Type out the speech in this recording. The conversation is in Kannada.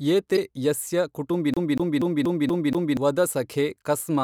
ಏತೇ ಯಸ್ಯ ಕುಟುಂಬಿನಃ ವದ ಸಖೇ ಕಸ್ಮಾದ್